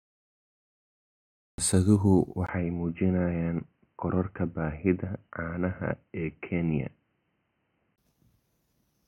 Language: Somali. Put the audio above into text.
Daraasaduhu waxay muujinayaan kororka baahida caanaha ee Kenya.